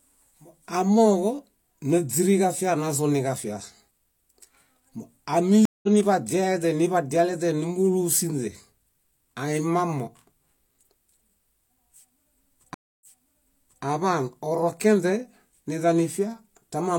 . Amooġo náźiriġafia nazuniġafia. Ámizo niḃaźiaeźe niḃadialeźe nímulusinźe animamo, aḃaan orokenźe niźanifia tamamooġo